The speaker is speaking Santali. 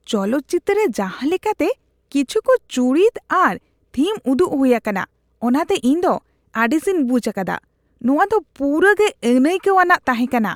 ᱪᱚᱞᱚᱛ ᱪᱤᱛᱟᱹᱨ ᱨᱮ ᱡᱟᱦᱟᱸ ᱞᱮᱠᱟᱛᱮ ᱠᱤᱪᱷᱩᱠ ᱪᱩᱨᱤᱛ ᱟᱨ ᱛᱷᱤᱢ ᱩᱫᱩᱜ ᱦᱩᱭ ᱟᱠᱟᱱᱟ ᱚᱱᱟᱛᱮ ᱤᱧ ᱫᱚ ᱟᱹᱲᱤᱥᱤᱧ ᱵᱩᱡᱷ ᱟᱠᱟᱫᱟ ᱾ ᱱᱚᱣᱟ ᱫᱚ ᱯᱩᱨᱟᱹ ᱜᱮ ᱟᱹᱱᱟᱹᱭᱠᱟᱹᱣᱟᱱᱟᱜ ᱛᱟᱦᱮᱠᱟᱱᱟ ᱾